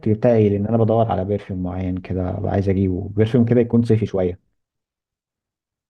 جبتها ايه لان انا بدور على برفيوم معين كده أبقى عايز اجيبه برفيوم كده يكون صيفي شويه